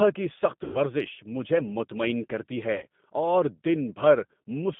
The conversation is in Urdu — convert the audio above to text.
کی سخت ورزش مجھے مطمئن کرتی ہے اور دن بھر